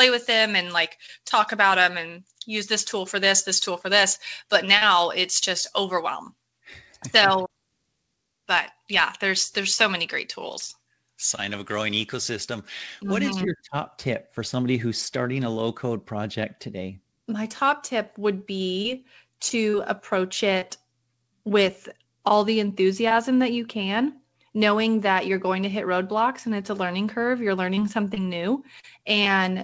play with them and like talk about them and use this tool for this, this tool for this. But now it's just overwhelm. So, but yeah, there's there's so many great tools sign of a growing ecosystem. Mm-hmm. What is mm-hmm. your top tip for somebody who's starting a low code project today? My top tip would be to approach it with all the enthusiasm that you can, knowing that you're going to hit roadblocks and it's a learning curve, you're learning something new, and